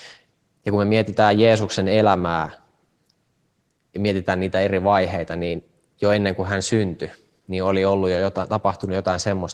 Ja kun me mietitään Jeesuksen elämää ja mietitään niitä eri vaiheita, niin jo ennen kuin hän syntyi, niin oli ollut jo jotain, tapahtunut jotain semmoista,